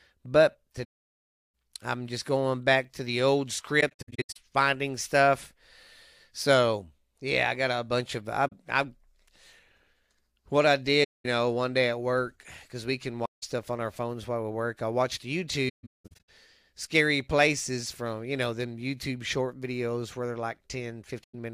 But I'm just going back to the old script of just finding stuff. So yeah, I got a bunch of I I what I did, know, one day at work, because we can watch stuff on our phones while we work, I watched YouTube of scary places from, you know, them YouTube short videos where they're like 10, 15